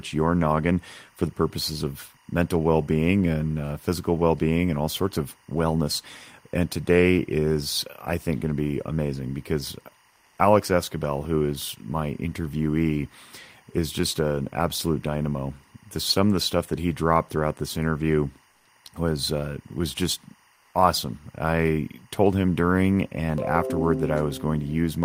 your noggin for the purposes of mental well being and uh, physical well being and all sorts of wellness. And today is, I think, going to be amazing because Alex Esquivel, who is my interviewee, is just an absolute dynamo the, some of the stuff that he dropped throughout this interview was uh, was just awesome. I told him during and afterward that I was going to use